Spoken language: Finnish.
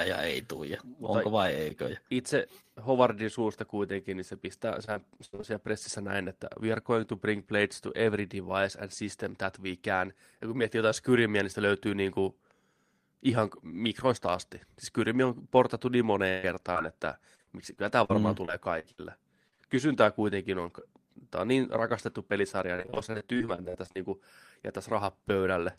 ja ei tule, ja onko vai eikö. Ja. Itse Howardin suusta kuitenkin, niin se pistää, sehän sanoi siellä pressissä näin, että we are going to bring blades to every device and system that we can. Ja kun miettii jotain Skyrimiä, niin sitä löytyy niin kuin ihan mikroista asti. Siis Skyrimi on portattu niin moneen kertaan, että miksi, kyllä tämä varmaan mm. tulee kaikille. Kysyntää kuitenkin on, tämä on niin rakastettu pelisarja, niin olisi nyt tyhmä, että tässä niin kuin, jätäisi rahat pöydälle –